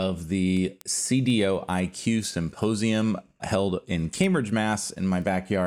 of the CDOIQ symposium held in Cambridge, Mass, in my backyard,